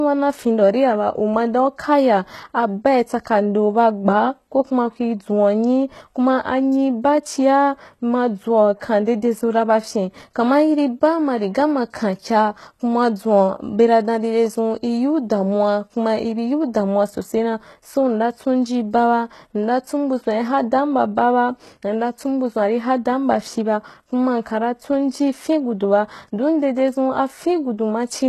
baa na findoaria ba, uma dau akaya, abbai tsaka ndeu ba gbaa ko kuma kuí dzwanyi, kuma anyiba chia ma dzwan’u kan dedezun ra barfyi, kama yìrì baa ma rigaa ma kankyaa, kuma dzwan’u bera dan dedezun iyiu damuwa, kuma ibî yia damuwa sosaina, so nda tsuaji ba ba, nda tsun buzun’i hadam ba ba, ndatsam buzuno hadam ba fyiba, kuma nkana tsunji fengudu ba, don dedezun afen gudu ma china